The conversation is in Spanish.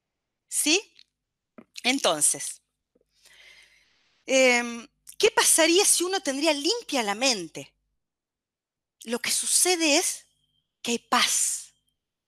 ¿sí? Entonces, em, ¿qué pasaría si uno tendría limpia la mente? Lo que sucede es que hay paz,